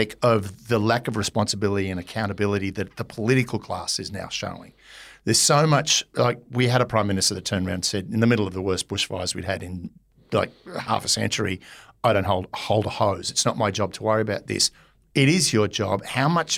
of the lack of responsibility and accountability that the political class is now showing. There's so much like we had a prime minister that turned around and said in the middle of the worst bushfires we'd had in like half a century, I don't hold hold a hose. It's not my job to worry about this. It is your job. How much